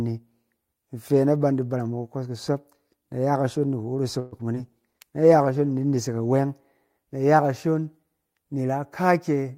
ne. In fɛ na ban di barang mo kusok kusoop, na ya kashon ni ku rosok mo ne, na ya kashon i di nesek awɛng, na ya kashon ni ra kaakyɛ